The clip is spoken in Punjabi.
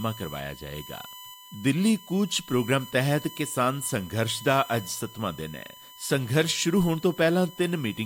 ਕਰਵਾਇਆ ਜਾਏਗਾ ਦਿੱਲੀ ਕੂਚ ਪ੍ਰੋਗਰਾਮ ਤਹਿਤ ਕਿਸਾਨ ਸੰਘਰਸ਼ ਦਾ ਅੱਜ 7ਵਾਂ ਦਿਨ ਹੈ ਸੰਘਰਸ਼ ਸ਼ੁਰੂ ਹੋਣ ਤੋਂ ਪਹਿਲਾਂ ਤਿੰਨ ਮੀਟਿੰਗਾਂ